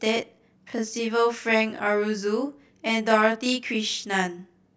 Percival Frank Aroozoo and Dorothy Krishnan